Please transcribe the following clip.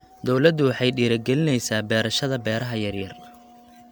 Dawladdu waxay dhiirigelinaysaa beerashada beeraha yaryar.